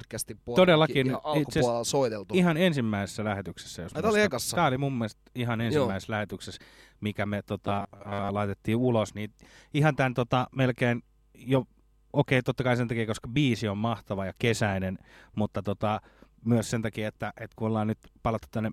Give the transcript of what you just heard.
podcastin puolella Todellakin, ja alkupuolella soiteltu. Ihan ensimmäisessä lähetyksessä. Jos tämä oli ekassa. Tämä oli mun mielestä ihan ensimmäisessä Joo. lähetyksessä, mikä me tota, äh, laitettiin ulos. Niin ihan tämän tota, melkein jo, okei okay, totta kai sen takia, koska biisi on mahtava ja kesäinen, mutta tota, myös sen takia, että, että kun ollaan nyt palattu tänne